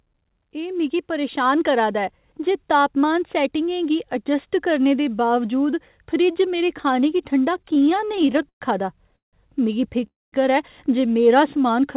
एह् मिगी परेशान करा दा ऐ जे तापमान सैट्टिंगें गी अजस्ट करने दे बावजूद फ्रिज मेरे खाने गी ठंडा कि'यां नेईं रक्खा दा मिगी फिकर ऐ जे मेरा समान